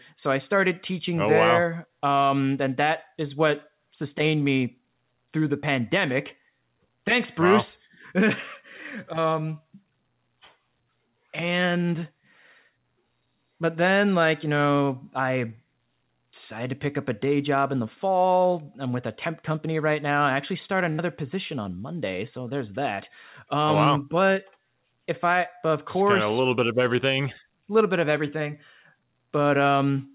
So I started teaching oh, there. Um, and that is what sustained me through the pandemic. Thanks, Bruce. Wow. um, and but then, like you know, I decided to pick up a day job in the fall. I'm with a temp company right now. I actually start another position on Monday, so there's that. Oh, um, oh, wow. But if I, of course, a little bit of everything, a little bit of everything. But um,